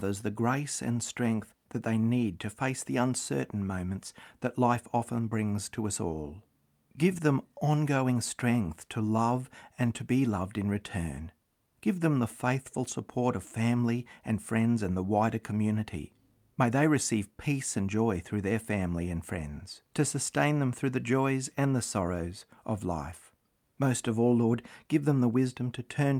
the grace and strength that they need to face the uncertain moments that life often brings to us all. Give them ongoing strength to love and to be loved in return Give them the faithful support of family and friends and the wider community. May they receive peace and joy through their family and friends, to sustain them through the joys and the sorrows of life. Most of all, Lord, give them the wisdom to turn